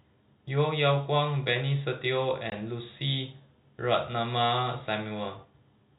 Yeo Yeow Kwang Benny Se Teo and Lucy Ratnammah Samuel